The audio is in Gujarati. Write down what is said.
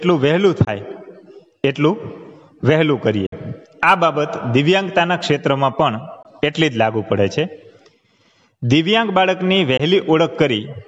જેટલું વહેલું થાય એટલું વહેલું કરીએ આ બાબત દિવ્યાંગતાના ક્ષેત્રમાં પણ એટલી જ લાગુ પડે છે દિવ્યાંગ બાળકની વહેલી ઓળખ કરી